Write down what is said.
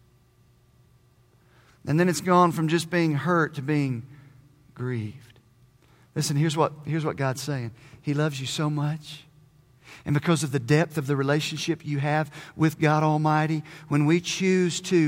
And then it's gone from just being hurt to being grieved. Listen, here's what, here's what God's saying He loves you so much. And because of the depth of the relationship you have with God Almighty, when we choose to